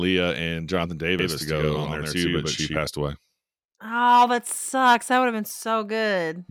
Aaliyah and Jonathan Davis to go on there too, but she passed away. Oh, that sucks. That would have been so good.